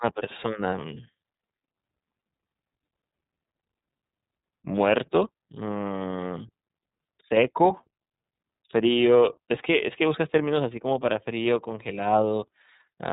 una persona mm, muerto, mm, seco, frío. Es que, es que buscas términos así como para frío, congelado,